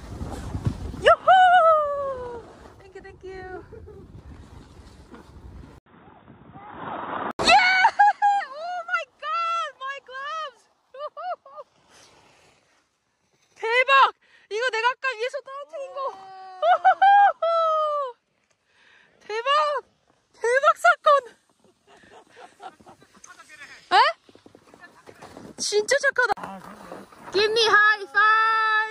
진짜 착하다. Give me high five.